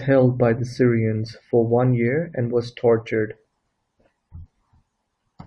held by the Syrians for one year and was tortured.